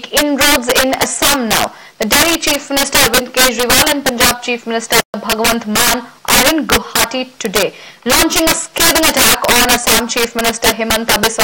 inroads in Assam now. The Delhi Chief Minister Arvind Kejriwal and Punjab Chief Minister Bhagwant Mann are in Guwahati today. Launching a scathing attack on Assam Chief Minister Himanta Biswa